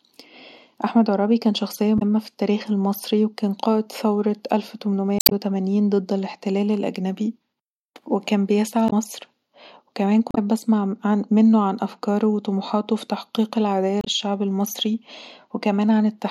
احمد عرابي كان شخصيه مهمه في التاريخ المصري وكان قائد ثورة ألف تمنوميه وتمانين ضد الأحتلال الأجنبي وكان بيسعي مصر وكمان كنت احب اسمع عن منه عن افكاره وطموحاته في تحقيق العداله للشعب المصري وكمان عن